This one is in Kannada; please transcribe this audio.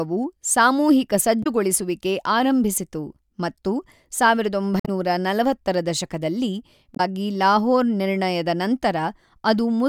ಸಾಮೂಹಿಕ ಸಜ್ಜುಗೊಳಿಸುವಿಕೆ ಆರಂಭಿಸಿತು, ಮತ್ತು ೧೯೪೦ ರ ದಶಕದಲ್ಲಿ, ವಿಶೇಷವಾಗಿ ಲಾಹೋರ್ ನಿರ್ಣಯದ ನಂತರ ಅದು